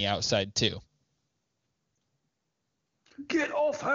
outside, too. Get off